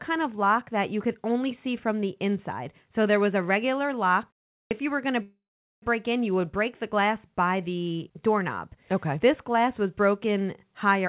kind of lock that you could only see from the inside. So there was a regular lock if you were going to break in, you would break the glass by the doorknob. Okay. This glass was broken higher